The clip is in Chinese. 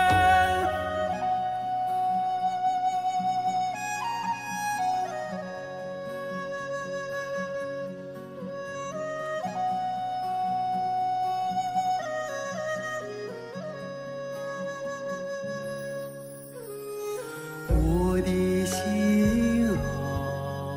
我的心